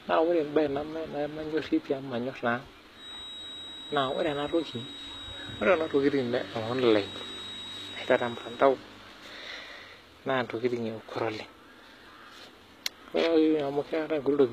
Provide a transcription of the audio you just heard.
tenanu nemanyor pii amu ore entoki nemanyorie naa naa kisapuk ukora